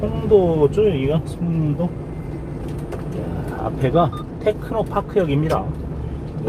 송도죠 여기가 송도 야, 앞에가 테크노 파크역입니다